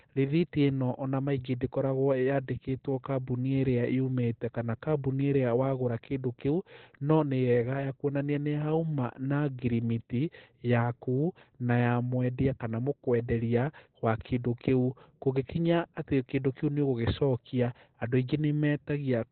rĩthiti ĩno ona maingĩ ndĩkoragwo yandĩkĩtwo kambuni ĩrĩa yumĩte kana kambuni ĩrĩa wagũra kĩndũ kĩu no nĩ hega ya kũonania nĩ hauma na ngirimiti yaku na ya mwendia kana mũkũenderia wa kĩndũ kĩu kũngĩkinya kĩndũ kĩu nĩũgũgĩcokia andũ aingĩ nĩmetagia